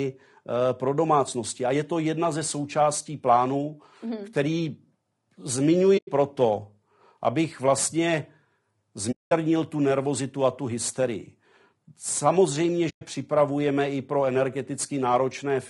eh, pro domácnosti. A je to jedna ze součástí plánu, mm-hmm. který zmiňuji proto, abych vlastně zmírnil tu nervozitu a tu hysterii. Samozřejmě, připravujeme i pro energeticky náročné